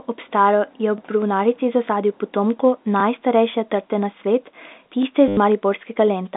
ob staro je ob brunarici zasadil potomko najstarejše trte na svet, tiste mariborskega Lenta.